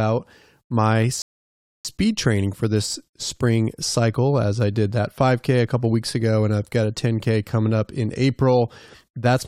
about my speed training for this spring cycle, as I did that 5K a couple weeks ago, and I've got a 10K coming up in April that's